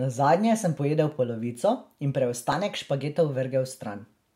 Nazadnje sem pojedel polovico in preostanek špagetov vrgel stran.